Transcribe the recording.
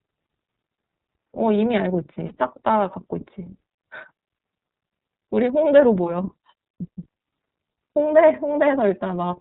어, 이미 알고 있지. 싹 다 갖고 있지. 우리 홍대로 모여. 홍대, 홍대에서 일단 마라탕,